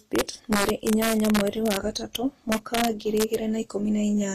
Newsbeat mweri inyanya mweri wa gatatũ mwaka wa ngiri igĩrĩ na ikũmi na inyanya.